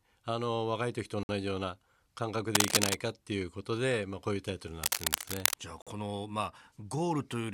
あの若い時と同じような感覚でいけないかっていうことで、まあ、こういうタイトルになってるんですね。じゃあこの、まあ、ゴールというよ